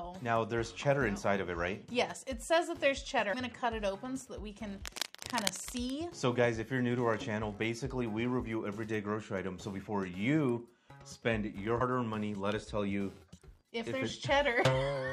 Now, there's cheddar inside of it, right? Yes, it says that there's cheddar. gonna cut it open so that we can kind of see. So guys, if you're new to our channel, basically we review everyday grocery items. So before you spend your hard-earned money, let us tell you if, if there's cheddar.